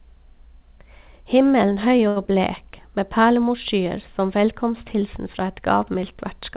Himmelen høy og blek, med perlemorsskyer som velkomsthilsen fra et gavmildt